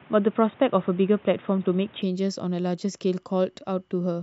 but the prospect of a bigger platform to make changes on a larger scale called out to her